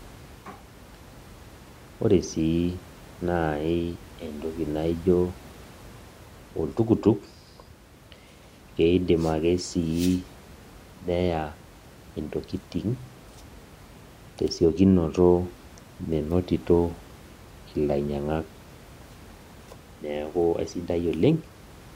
ore si nai entoki naijo oltukutuk na kidim ake nai neya ntokitin tesiokinoto meinoto lainyangak neakubesidai oleng